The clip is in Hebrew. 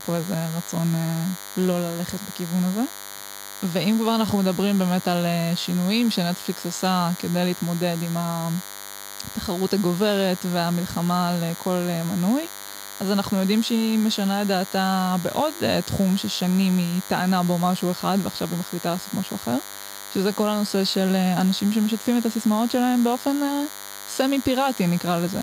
פה איזה רצון uh, לא ללכת בכיוון הזה. ואם כבר אנחנו מדברים באמת על uh, שינויים שנטפליקס עושה כדי להתמודד עם ה, התחרות הגוברת והמלחמה על אה, כל אה, מנוי. אז אנחנו יודעים שהיא משנה את דעתה בעוד אה, תחום ששנים היא טענה בו משהו אחד ועכשיו היא מחליטה לעשות משהו אחר. שזה כל הנושא של אנשים שמשתפים את הסיסמאות שלהם באופן סמי פיראטי נקרא לזה.